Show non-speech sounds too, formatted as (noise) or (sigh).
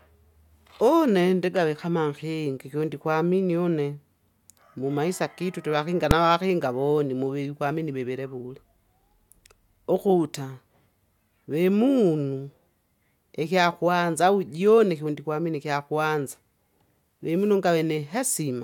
Une ndingave kama nkinga ikyo ndikwamini une, (noise) mumaisa kitu twevakinga navakinga voni muwi wikwamini vivile vule. Ukuta, vemun'gu, ikyakwanza au june kiwi ndikwamini ikyakwanza, vimunu ungave nihesima,